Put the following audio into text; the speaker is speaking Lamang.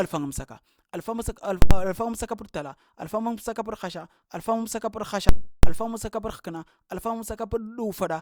alfaŋamsaka, plfaŋamsaka a alfan, alfaŋamsaka-peɗ-tala, alfaŋamsaka-peɗ-hasha, alfaŋamsaka-peɗ-hasha, alfaŋamsaka-peɗ-həkəna, alfaŋamsaka-peɗ-u'ufaɗa,